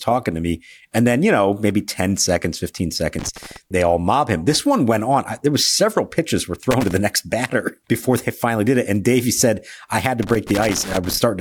talking to me? And then, you know, maybe 10 seconds, 15 seconds, they all mob him. This one went on. I, there was several pitches were thrown to the next batter before they finally did it. And Davey said, I had to break the ice. I was starting